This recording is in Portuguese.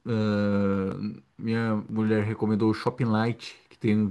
eh, minha mulher recomendou o Shopping Light, que tem,